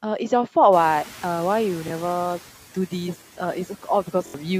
uh it's your fault what uh why you never do this uh it's all because of you